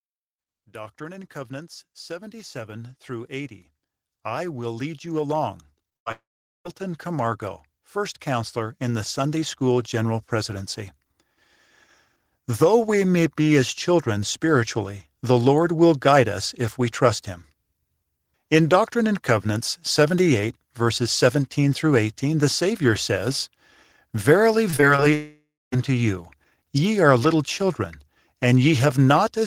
Doctrine and Covenants 77 through 80. I Will Lead You Along by Milton Camargo, First Counselor in the Sunday School General Presidency. Though we may be as children spiritually, the Lord will guide us if we trust Him. In Doctrine and Covenants 78, verses 17 through 18, the Savior says, Verily, verily, unto you, ye are little children and ye have not as